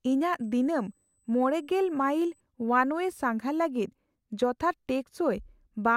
ᱤᱧᱟᱹᱜ ᱫᱤᱱᱟᱹᱢ ᱕᱐ ᱢᱟᱭᱤᱞ ᱳᱣᱟᱱᱳᱭᱮ ᱥᱟᱸᱜᱷᱟᱨ ᱞᱟᱹᱜᱤᱫ ᱡᱚᱛᱷᱟᱛ ᱴᱮᱠᱥᱚᱭ